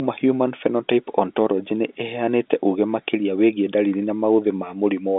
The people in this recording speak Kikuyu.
kuma Human Phenotype Ontology nĩ ĩheanĩte ũge makĩria wĩgiĩ ndariri na mauthĩ ma mũrimũ